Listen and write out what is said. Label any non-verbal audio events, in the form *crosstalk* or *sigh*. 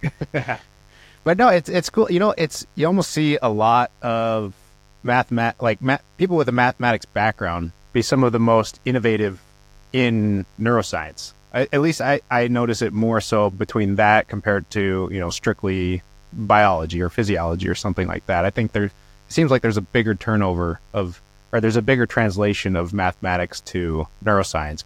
*laughs* but no, it's it's cool. You know, it's you almost see a lot of math, like people with a mathematics background be some of the most innovative in neuroscience. I, at least I, I notice it more so between that compared to you know strictly biology or physiology or something like that. I think there it seems like there's a bigger turnover of or there's a bigger translation of mathematics to neuroscience